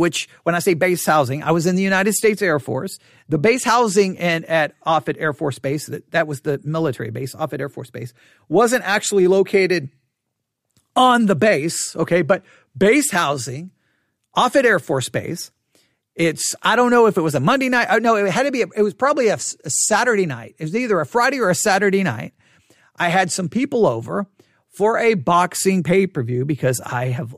which when I say base housing, I was in the United States Air Force. The base housing and at Offutt Air Force Base, that, that was the military base, Offutt Air Force Base, wasn't actually located on the base, okay, but base housing, Offutt Air Force Base. It's I don't know if it was a Monday night. Uh, no, it had to be. A, it was probably a, a Saturday night. It was either a Friday or a Saturday night. I had some people over for a boxing pay per view because I have